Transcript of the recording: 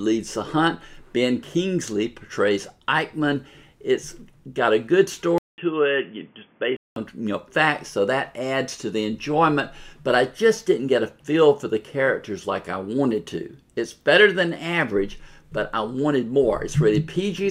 leads the hunt. Ben Kingsley portrays Eichmann, it's got a good story to it, you just based on you know facts, so that adds to the enjoyment. But I just didn't get a feel for the characters like I wanted to. It's better than average, but I wanted more. It's rated